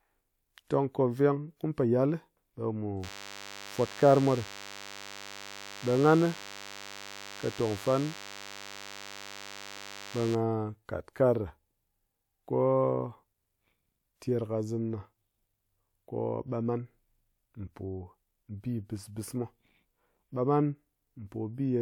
tong ko veng kɨ mu po yal li ɓe mu fwat kar mwa ɗi ɓe nghan kɨ tong fan ɓe ngha-a kat kar ɗa ko-o ter ka zim na ko ɓam gyan po-o bi bis bis mwa, ɓam gyhan po bi ye